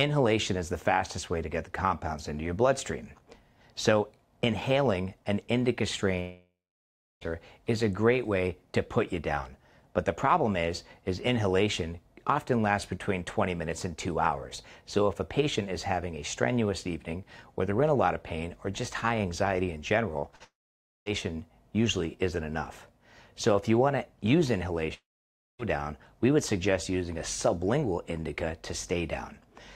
Inhalation is the fastest way to get the compounds into your bloodstream. So inhaling an indica strain is a great way to put you down. But the problem is, is inhalation often lasts between 20 minutes and two hours. So if a patient is having a strenuous evening or they're in a lot of pain or just high anxiety in general, inhalation usually isn't enough. So if you want to use inhalation down, we would suggest using a sublingual indica to stay down.